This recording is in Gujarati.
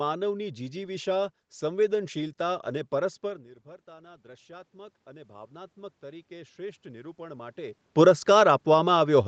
'માનવની જિજીવિષા, સંવેદનશીલતા અને પરસ્પર નિર્ભરતાનાં દૃશ્યાત્મક અને ભાવનાત્મક રીતે શ્રેષ્ઠ નિરૂપણ' માટે પુરસ્કાર આપવામાં આવ્યો